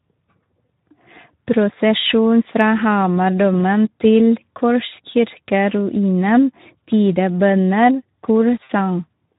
Prosesjon fra Hamardomen til korskirkeruinen, tidebønner, korsang.